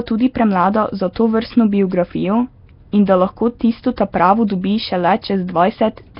tudi premlada za tovrstno biografijo in da lahko tisto ta pravo dobi šele čez dvajset,